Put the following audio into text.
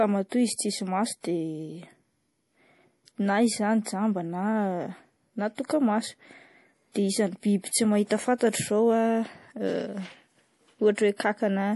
matoha izy tsisy maso de na izy izany jamba na na tokamaso, de isan'ny biby tsy mahita fantatro zao ah ohatra hoe kankana